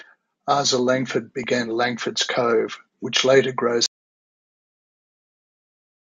Asa Langford began Langford's Cove, which later grows